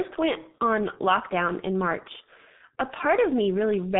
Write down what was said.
went on lockdown in March, a part of me really